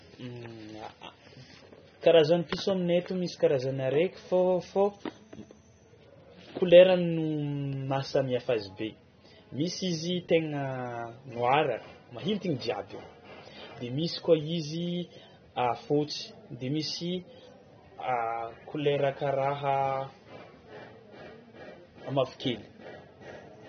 Karazany piso aminay to misy karazana araiky fao fao kolerany no mahasamy hafa azy be, misy tegna noir mahintiny jiaby de misy koa izy a fôtsy de misy kolera karaha mavokely.